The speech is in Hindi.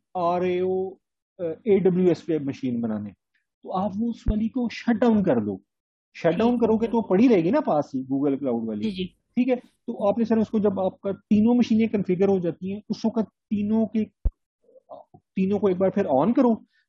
आ रहे हो ए डब्ल्यू एस पे मशीन बनाने तो आप वो उस वाली को शट डाउन कर दो शट डाउन करोगे तो पड़ी रहेगी ना पास ही गूगल क्लाउड वाली ठीक है तो आपने सर उसको जब आपका तीनों मशीनें कन्फिगर हो जाती हैं उस वक्त तीनों के तीनों को एक बार फिर ऑन करो